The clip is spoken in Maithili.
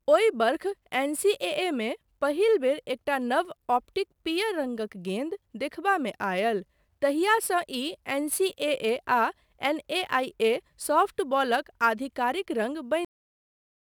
ओहि वर्ष, एनसीएएमे पहिल बेर एकटा नव, ऑप्टिक पीयर रङ्गक गेन्द देखबामे आयल, तहियासँ ई एनसीएए आ एनएआईए सॉफ्टबॉलक आधिकारिक रङ्ग बनि